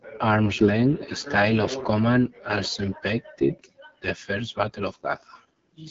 "arms length" style of command also impacted the First Battle of Gaza.